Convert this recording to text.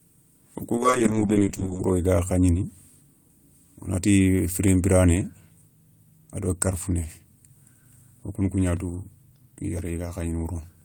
Wo kou ga yéliηu bénou tou i ga khagnéné wonati firinpirané ado karfouné, wokouna kou gna tou yéré i ga khagnéné wouro.